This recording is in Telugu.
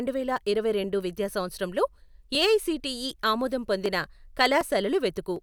రెండు వేల ఇరవై రెండు విద్యా సంవత్సరంలో ఏఐసిటీఈ ఆమోదం పొందిన కళాశాలలు వెతుకు